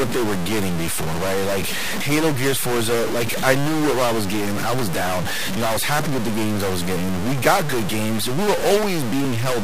what they were getting before, right? Like Halo, Gears, Forza. Like I knew what I was getting. I was down. You know, I was happy with the games I was getting. We got good games. We were always being held